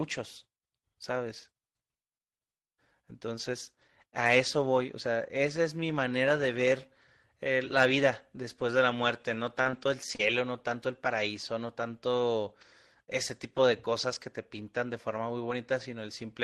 muchos? ¿Sabes? Entonces, a eso voy. O sea, esa es mi manera de ver eh, la vida después de la muerte. No tanto el cielo, no tanto el paraíso, no tanto ese tipo de cosas que te pintan de forma muy bonita, sino el simple